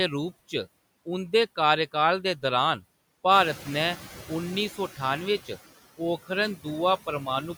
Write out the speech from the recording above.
रूप च उंʼदे कार्यकाल दे दरान, भारत नै उन्नी सौ ठानुएं च पोखरण-दूआ परमाणु